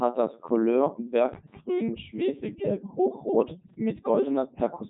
hat das Couleur „berggrün-schwefelgelb-hochrot“ mit goldener Perkussion.